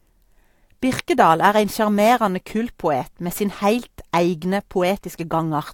Birkedal er ein sjarmerande kultpoet med sin heilt eigne poetiske gangart.